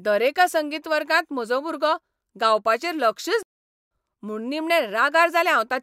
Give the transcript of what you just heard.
दरेका संगीत वर्गांत म्हजो भुरगो गावपाचेर लक्षच म्हूण निमणें रागार जालें हांव